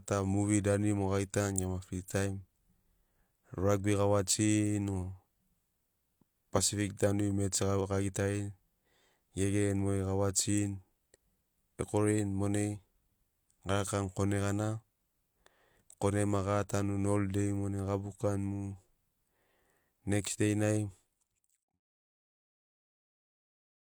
movi danuri mogo ga gitani gema frit aim ragbi ga watchin o pasifik danuri mech ga gitani ge gegereni mogeri ga watchinini e korini monai ga rakani kone gana. Kone ai ma gatanuni ol dei monai ga bukanimu next dei nai monana ga iagomani